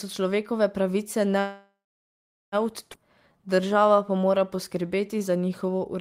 so človekove pravice neodtujljive, država pa mora poskrbeti za njihovo